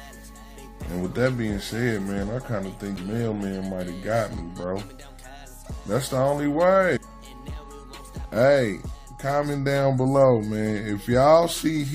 And with that being said, man, I kind of think mailman might have got me, bro. That's the only way. Hey, comment down below, man. If y'all see